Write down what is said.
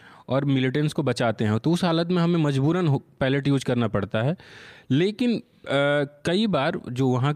और मिलिटेंट्स को बचाते हैं तो उस हालत में हमें मजबूरन पैलेट यूज करना पड़ता है लेकिन आ, कई बार जो वहाँ